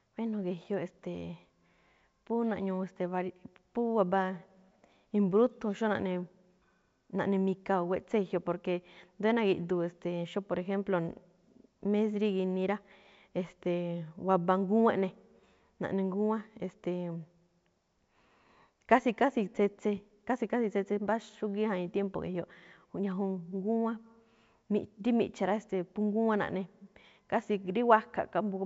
Bueno, ge̱jyoꞌ e̱ste̱e̱, phú naꞌñuu, e̱ste̱e̱, var- phú waba i̱mbrúthun xóo jaꞌnii, naꞌne mika o nguéꞌtsén ge̱ꞌjyoꞌ, porque ndóo na̱gi̱ꞌdu̱u̱n, xóo por ejemplo, mes rí ginii rá, e̱ste̱e̱, waba ngúwán eꞌne, naꞌne ngúwán, e̱ste̱e̱. casi, casi tsetse, casi casi tsetse mbá xúgíí jañii tiempo ge̱jyoꞌ ñajuun ngúwán. Miꞌ-rí miꞌcha̱ rá, ste̱e̱, phú ngúwán naꞌne, casi rí wakha̱ꞌ kha